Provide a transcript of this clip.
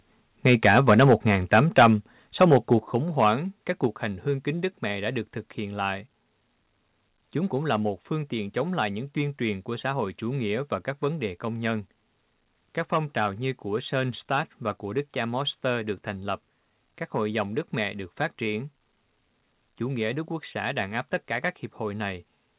Ngay cả vào năm 1800, sau một cuộc khủng hoảng, các cuộc hành hương kính Đức Mẹ đã được thực hiện lại – Chúng cũng là một phương tiện chống lại những tuyên truyền của xã hội chủ nghĩa và các vấn đề công nhân. Các phong trào như của Schoenstatt và của đức cha Moster được thành lập, các hội dòng đức mẹ được phát triển. Chủ nghĩa Đức Quốc xã đàn áp tất cả các hiệp hội này,